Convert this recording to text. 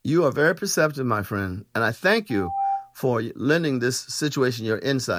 You are very perceptive, my friend, and I thank you for lending this situation your insight